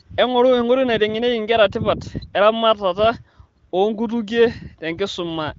Engoru nkoitoi naiteng'enieki nkera tipat eramatata oo nkutukie tenkisuma